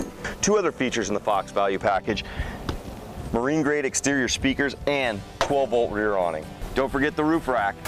Two other features in the Fox value package marine grade exterior speakers, and 12 volt rear awning. Don't forget the roof rack.